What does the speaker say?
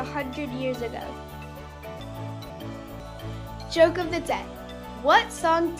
hundred years ago. Joke of the day What song